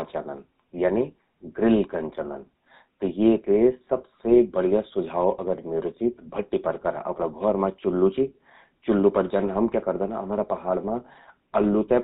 चांदन यानी ग्रिल कन्न चांदन त येते सबसे बढ़िया सुझाव अगर म्येरू चि त भट्टी पर करा। अपरा घौर मां चुल्लू चि, चुल्लू पर जन हम क्या करदन हमरा पहाड़ मां अल्लू ते